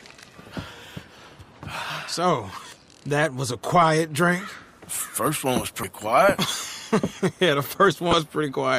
so, that was a quiet drink? First one was pretty quiet. yeah, the first one was pretty quiet.